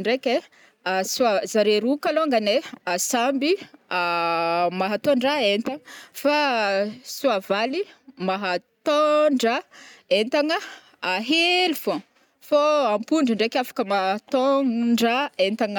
ndraiky ai soa zareo roa kalongany samby mahatôndra entana fa soavaly maha tôndra entana hely fogna fo ampondra ndraiky afaka mahatô ndra entana